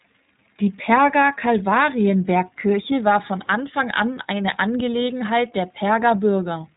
Die Perger Kalvarienbergkirche war von Anfang an eine Angelegenheit der Perger Bürger.